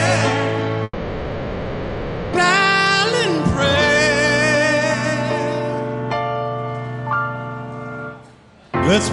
Let's